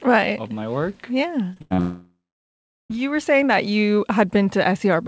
right. of my work. Yeah. Yeah. You were saying that you had been to SCR